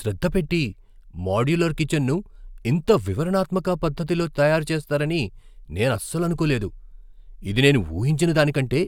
శ్రద్ధ పెట్టి మాడ్యులర్ కిచెన్ను ఇంత వివరణాత్మక పద్ధతిలో తయారుచేస్తారని నేనసలు అనుకోలేదు! ఇది నేను ఊహించిన దానికంటే